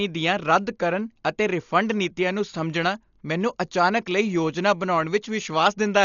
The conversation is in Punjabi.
ਦੀਆਂ ਰੱਦ ਕਰਨ ਅਤੇ ਰਿਫੰਡ ਨੀਤੀਆਂ ਨੂੰ ਸਮਝਣਾ ਮੈਨੂੰ ਅਚਾਨਕ ਲਈ ਯੋਜਨਾ ਬਣਾਉਣ ਵਿੱਚ ਵਿਸ਼ਵਾਸ ਦਿੰਦਾ